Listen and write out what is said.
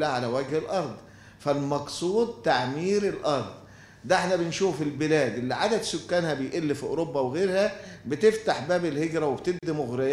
على وجه الأرض فالمقصود تعمير الأرض ده احنا بنشوف البلاد اللي عدد سكانها بيقل في أوروبا وغيرها بتفتح باب الهجرة وبتدي مغريات